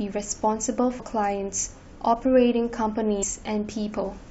responsible for clients operating companies and people